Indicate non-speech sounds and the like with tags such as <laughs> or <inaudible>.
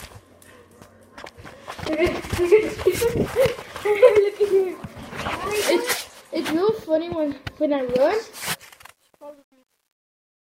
<laughs> look It's real funny when, when I run. She follows me.